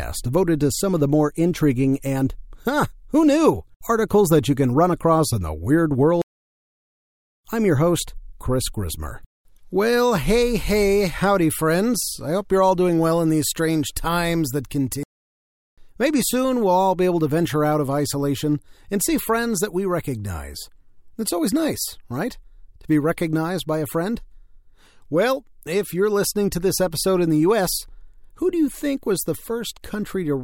devoted to some of the more intriguing and, huh, who knew, articles that you can run across in the weird world I'm your host, Chris Grismer. Well, hey, hey, howdy, friends. I hope you're all doing well in these strange times that continue. Maybe soon we'll all be able to venture out of isolation and see friends that we recognize. It's always nice, right? To be recognized by a friend. Well, if you're listening to this episode in the U.S., who do you think was the first country to